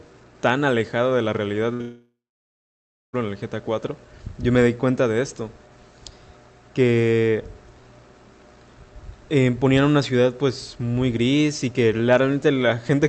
tan alejada de la realidad de en el GTA 4, yo me di cuenta de esto, que eh, ponían una ciudad pues muy gris y que realmente la gente